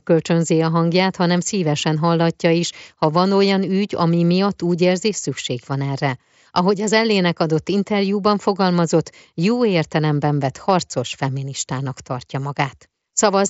kölcsönzi a hangját, hanem szívesen hallatja is, ha van olyan ügy, ami miatt úgy érzi, szükség van erre. Ahogy az ellének adott interjúban fogalmazott, jó értelemben vett harcos feministának tartja magát. Szavazni